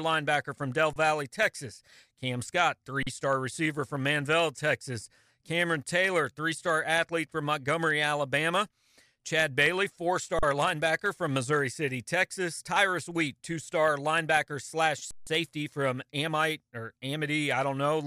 linebacker from Del Valle, Texas. Cam Scott, three star receiver from Manvel, Texas. Cameron Taylor, three star athlete from Montgomery, Alabama. Chad Bailey, four star linebacker from Missouri City, Texas. Tyrus Wheat, two star linebacker slash safety from Amite or Amity, I don't know,